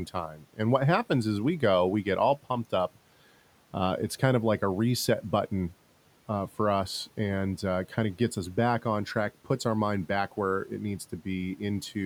time. And what happens is we go, we get all pumped up. Uh, it's kind of like a reset button uh, for us and uh, kind of gets us back on track, puts our mind back where it needs to be into